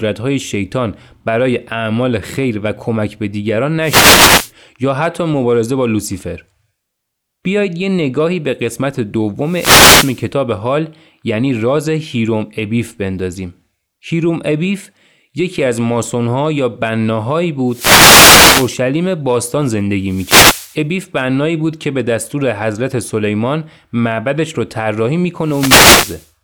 های شیطان برای اعمال خیر و کمک به دیگران نشده یا حتی مبارزه با لوسیفر. بیایید یه نگاهی به قسمت دوم اسم کتاب حال یعنی راز هیروم ابیف بندازیم. هیروم ابیف یکی از ماسونها یا بناهایی بود که در اورشلیم باستان زندگی می کرد. ابیف بنایی بود که به دستور حضرت سلیمان معبدش رو طراحی میکنه و میسازه.